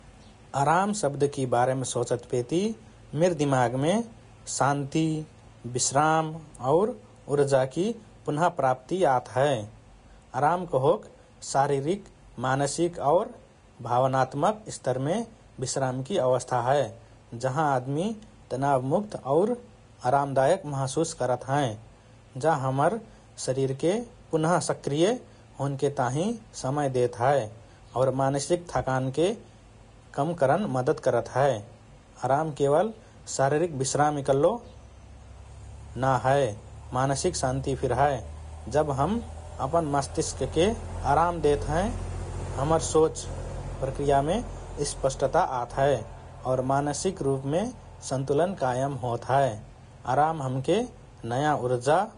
“आराम” शब्दकि बारेम सोचतपेति मिर दिमागमे शान्ति, विश्राम और ऊर्जाकि पुनः प्राप्ति आत हए । आराम कहोक शारीरिक, मानसिक और भावनात्मक स्तरमे विश्रामकि अवस्था हए, जहाँ आदमी तनावमुक्त और आरामदायक महसुस करत हएँ । जा हमर शरीरके पुनः सक्रिय होनके ताहिँ समय देत हए और मानसिक थकानके कम करन मद्दत करत हए । आराम केवल शारीरिक विश्राम इकल्लो ना हए, मानसिक शान्ति फिर हए । जब हम अपन मस्तिष्कके आराम देत हएँ, हमर सोच प्रक्रियामे स्पष्टता आत हए और मानसिक रुपमे सन्तुलन कायम होत हए । आराम हमके नया ऊर्जा